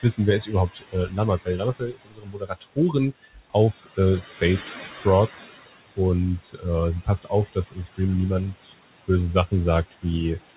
wissen, wer ist überhaupt äh, Lamapel. Lamapel ist unsere Moderatorin auf äh, Space Frogs und äh, sie passt auf, dass im Stream niemand böse Sachen sagt wie äh,